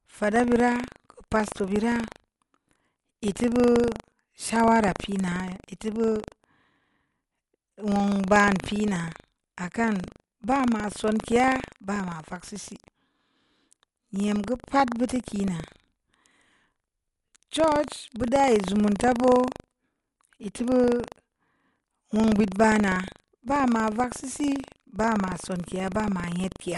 fadə bii rə pasto biira itibu shawara pina itibu wung bə pinə akən bəmə sunkia bəmə fəg seuseu nyim gə pət buti kiina church buda nyi zə munta abu yitti gə mun bu bəna bə mə vang seuseu bəmə sunki'a bəmə nyikia.